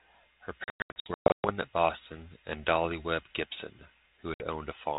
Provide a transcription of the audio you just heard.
Her parents were Owen Boston and Dollie Webb Gibson who had owned a farm.